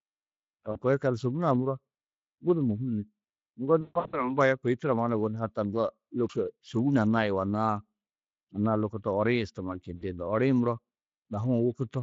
To koo yikallu sôbun-ã muro budi mûhum Ŋgo nû matalan, mbo aya kôi mannu hatar sôbun anna-ã yugonnãá, anna-ã lôko to ori-ĩ istimaalčindi noo. Ori-ĩ muro dahu-ã wôku to,